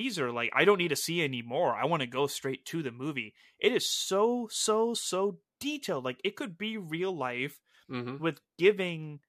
teaser, like I don't need to see any more. I want to go straight to the movie. It is so so so detailed. Like it could be real life mm-hmm. with giving